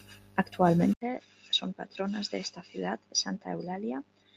Actualmente son patronas de esta ciudad Santa Eulalia y